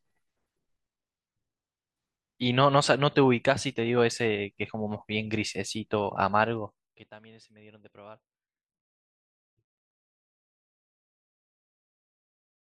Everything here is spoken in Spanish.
Y no, no, sa- no te ubicás si te digo ese que es como más bien grisecito, amargo, que también ese me dieron de probar.